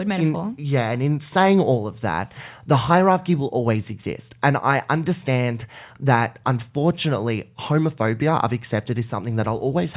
metaphor. In, yeah, and in saying all of that, the hierarchy will always exist, and I understand that. Unfortunately, homophobia I've accepted is something that I'll always